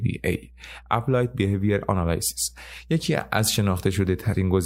ABA Applied Behavior Analysis یکی از شناخته شده ترین گزینه